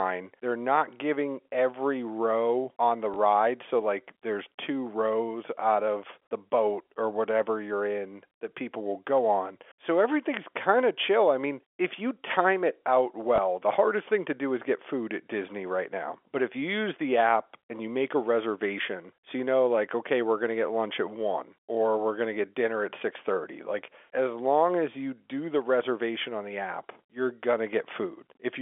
line. They're not giving every row on the ride. So, like, there's two rows out of the boat or whatever you're in that people will go on. So everything's kind of chill. I mean, if you time it out well, the hardest thing to do is get food at Disney right now. But if you use the app and you make a reservation, so you know like okay, we're going to get lunch at 1 or we're going to get dinner at 6:30. Like as long as you do the reservation on the app, you're going to get food. If